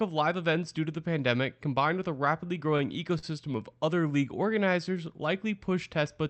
of live events due to the pandemic, combined with a rapidly growing ecosystem of other league organizers, likely pushed TESPA